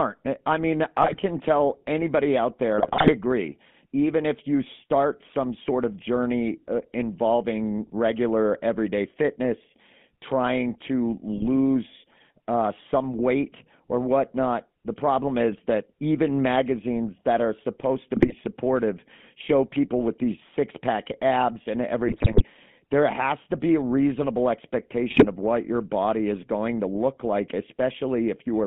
aren't. I mean, I can tell anybody out there. I agree. Even if you start some sort of journey uh, involving regular everyday fitness, trying to lose uh, some weight or whatnot. The problem is that even magazines that are supposed to be supportive show people with these six pack abs and everything. There has to be a reasonable expectation of what your body is going to look like, especially if you were